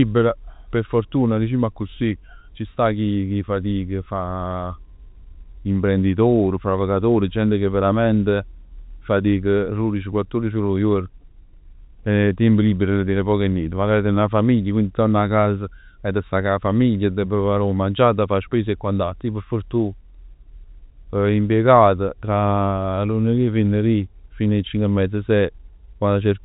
libero p' fortuna dicimm accussì ci sta chi chi fatic, fa imprenditore, fravecatore, gent che veramente fatic dodici, quattuordici ore 'o juorn e tiemp libero ten poc e nient. Magari tene 'na famiglia e quindi torna 'a casa e resta cu 'a famiglia. T' prepar 'o mangià. Adda fa 'a spesa e quant'altro. Io p' fortuna, impiegato, tra lunedì e venerdì fino 'e cinc 'e mezz, sei, poi 'a 'na certa